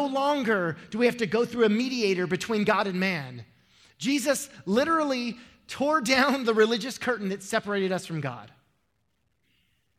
longer do we have to go through a mediator between God and man. Jesus literally tore down the religious curtain that separated us from God.